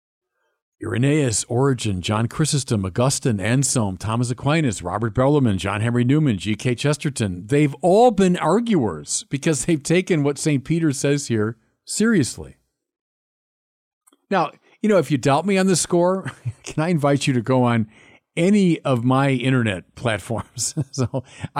Irenaeus, Origen, John Chrysostom, Augustine, Anselm, Thomas Aquinas, Robert Bellarmine, John Henry Newman, G.K. Chesterton, they've all been arguers because they've taken what St. Peter says here seriously. Now, you know, if you doubt me on this score, can I invite you to go on any of my internet platforms? so